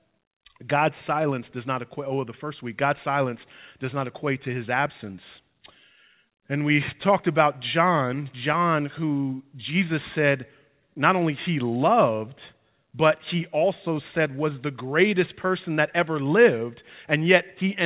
God's silence does not equate, oh, the first week, God's silence does not equate to his absence. And we talked about John, John, who Jesus said not only he loved, but he also said was the greatest person that ever lived, and yet he